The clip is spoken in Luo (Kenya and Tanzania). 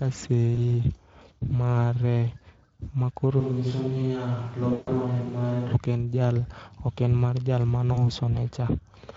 seyi mare makoro nyiso niya lobno en mare token mar jal manousonecha.